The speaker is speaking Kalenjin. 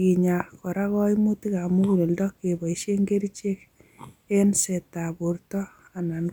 kinya kora kaimutikab muguleldo keboishe kerichek, eng'setab borto anan